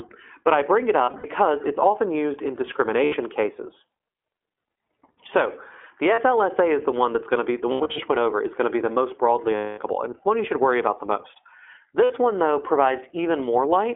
but I bring it up because it's often used in discrimination cases. So, the FLSA is the one that's going to be the one we just went over is going to be the most broadly applicable, and it's the one you should worry about the most. This one, though, provides even more light